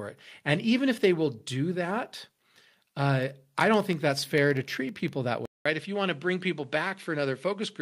it. And even if they will do that, uh, I don't think that's fair to treat people that way, right? If you want to bring people back for another focus